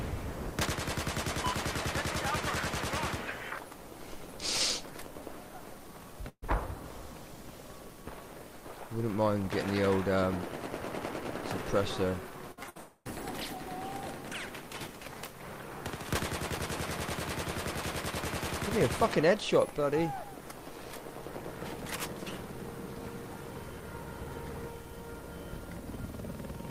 Wouldn't mind getting the old um, suppressor. Give me a fucking headshot, buddy.